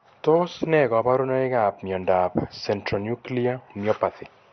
Tos ne kaborunoikap miondop Centronuclear myopathy?